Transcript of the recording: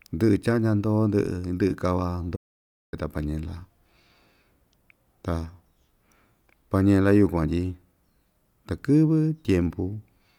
ndɨꞌɨ tyaꞌndya ndoo ndɨꞌɨ ndɨꞌɨ kava ndoo keta pañela ta pañela yukuan tyi takɨ́vɨ́ tyempu